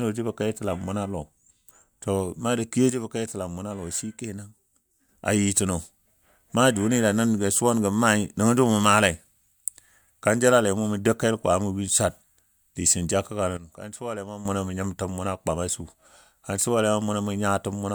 jəbɔ kətalam munɔ a lɔ, to naa kiyo jəbɔ ketəlam muno a lɔi shike nan a yɨ təgɔ naa jʊni ja suwan gən maai nəngo jʊ mun maalei. Kan jəlale mɔ mun dou kel kwamɔ win swar sisən ja kəga nən, kan suwale mo muno nyitəm muno kwam a su. Kan suwale mɔ munoo nyatəm muno